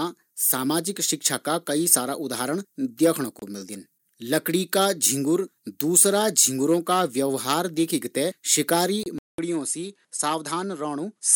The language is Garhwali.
मा सामाजिक शिक्षा का कई सारा उदाहरण देखण कु मिलदिन लकड़ी का झींगुर दूसरा झींगुरो का व्यवहार सी शिकारी मकड़ियों सी सावधान रेणु